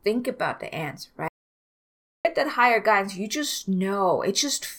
think about the answer, right? get that higher guidance, you just know it just